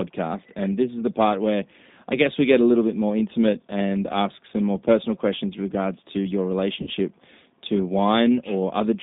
podcast. And this is the part where I guess we get a little bit more intimate and ask some more personal questions regards to your relationship to wine or other